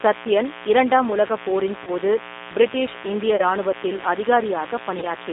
சத்யன், இரண்டாம் உலகப் போரின்போது பிரிட்டிஷ் இந்திய ராணுவத்தில் அதிகாரியாக பணியாற்றினார்.